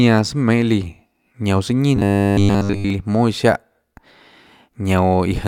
zianãs tsùà meinhâ líã nanã oå sùà ñinà nanã taã zianã tsøã iã líã jmóâs iã ziáhã ñanã oå iã